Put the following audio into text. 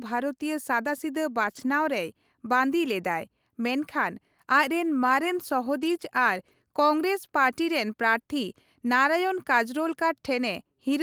ᱵᱷᱟᱨᱚᱛᱤᱭᱟᱹ ᱥᱟᱫᱟᱥᱤᱫᱟᱹ ᱵᱟᱪᱷᱱᱟᱣᱨᱮᱭ ᱵᱟᱹᱫᱤ ᱞᱮᱫᱟᱭ, ᱢᱮᱱᱠᱷᱟᱱ ᱟᱡᱨᱮᱱ ᱢᱟᱨᱮᱱ ᱥᱚᱦᱚᱫᱤᱡᱽ ᱟᱨ ᱠᱚᱝᱜᱨᱮᱥ ᱯᱟᱨᱴᱤ ᱨᱮᱱ ᱯᱨᱟᱛᱷᱤ ᱱᱟᱨᱟᱭᱚᱱ ᱠᱟᱡᱨᱳᱞᱠᱟᱨ ᱴᱷᱮᱱᱮ ᱦᱤᱨᱟᱹᱣ